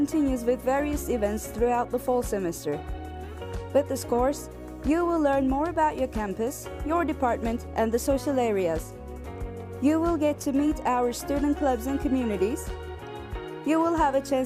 continues with various events throughout the fall semester. With this course, you will learn more about your campus, your department, and the social areas. You will get to meet our student clubs and communities. You will have a chance